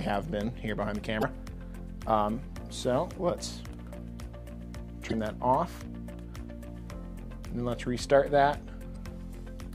have been here behind the camera. Um, so let's turn that off. And then let's restart that